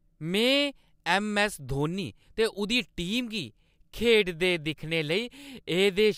में ऐम्म.ऐस्स. धोनी ते उʼदी टीम गी खेढदे दिक्खने लेई एह्‌दे